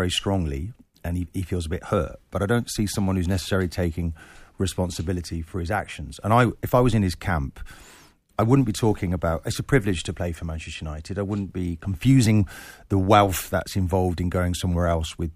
very strongly, and he, he feels a bit hurt. But I don't see someone who's necessarily taking responsibility for his actions. And I, if I was in his camp, I wouldn't be talking about it's a privilege to play for Manchester United. I wouldn't be confusing the wealth that's involved in going somewhere else with